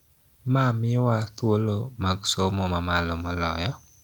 Ma miyowa thuolo mag somo ma malo moloyo.